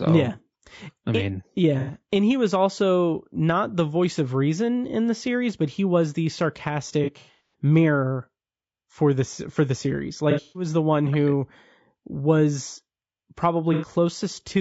So yeah, I mean, yeah, and he was also not the voice of reason in the series, but he was the sarcastic mirror for this for the series. Like he was the one who was probably closest to